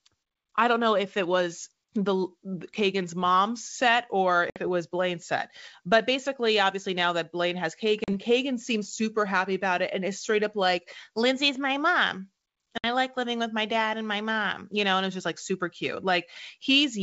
I don't know if it was the Kagan's mom's set or if it was Blaine's set. But basically, obviously, now that Blaine has Kagan, Kagan seems super happy about it and is straight up like, Lindsay's my mom. And I like living with my dad and my mom, you know, and it's just like super cute. Like he's